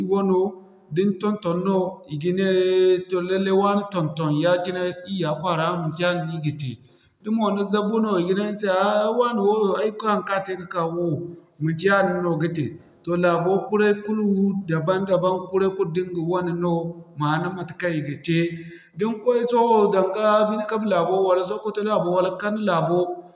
i wano, din ton-ton no i ga ne toh lallai wane ton-ton ya-cine ir ya kwaara, manci yaadin no i ga te. Da mo ni zabu no i ga ne ni se ay wane wo ay haŋkaŋ a te ka'ka fu manci yaadin no ga tey. Toh laabo kuray kulu dabam-dabam da iŋga wane no maana matekaŋ i ga te. Din kway sohõ daŋga Birni-kebbi laabo wo wala Sokoto laabo, wala Kano laabo,